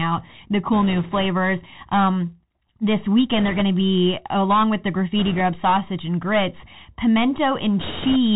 out the cool new flavors. Um, this weekend they're going to be along with the graffiti grub sausage and grits pimento and cheese